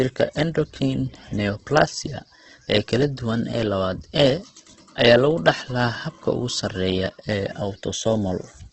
'endocrine neoplasia' ee kala duwan ee lawad A (MEN two A) ayaa lagu dhaxlaa habka ugu sarreeya ee autosomal.